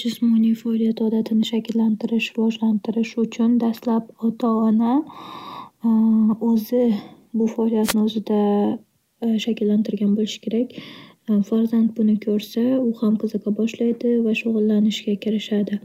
jismoniy faoliyat odatini shakllantirish, rivojlantirish uchun dastlab ota-ona o'zi bu faoliyatni o'zida shakllantirgan bo'lishi kerak. Farzand buni ko'rsa u ham qiziqa boshlaydi va shug'ullanishga kirishadi.